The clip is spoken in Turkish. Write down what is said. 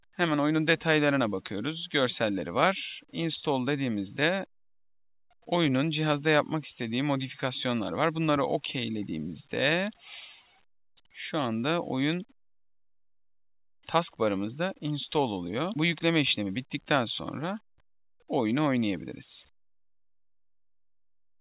Hemen oyunun detaylarına bakıyoruz. Görselleri var. Install dediğimizde oyunun cihazda yapmak istediği modifikasyonlar var. Bunları okeylediğimizde şu anda oyun task barımızda install oluyor. Bu yükleme işlemi bittikten sonra oyunu oynayabiliriz.